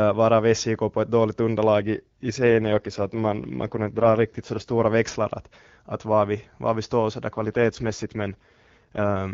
varav SJK på ett dåligt underlag i, i Seinejoki så att man, man kunde inte dra riktigt sådär stora växlar att, att var, vi, var vi står sådär kvalitetsmässigt men um,